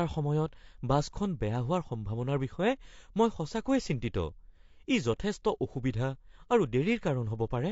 সময়ত বাছখন বেয়া হোৱাৰ সম্ভাৱনাৰ বিষয়ে মই সঁচাকৈয়ে চিন্তিত; ই যথেষ্ট অসুবিধা আৰু দেৰিৰ কাৰণ হ'ব পাৰে।